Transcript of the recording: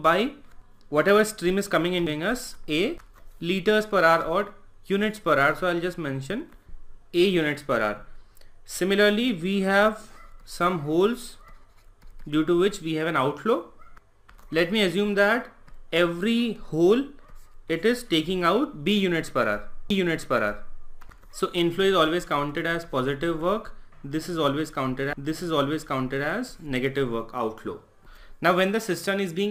by whatever stream is coming into giving us a liters per hour or units per hour. So I'll just mention a units per hour. Similarly, we have some holes due to which we have an outflow. Let me assume that every hole it is taking out b units per hour. So inflow is always counted as positive work this is always counted as negative work outflow. Now when the cistern is being